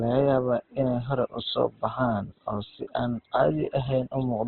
laga yaabaa inay hore u soo baxaan oo si aan caadi ahayn u